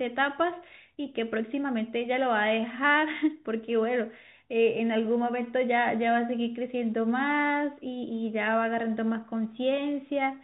de etapas y que próximamente ella lo va a dejar, porque bueno, eh, en algún momento ya, ya va a seguir creciendo más y, y ya va agarrando más conciencia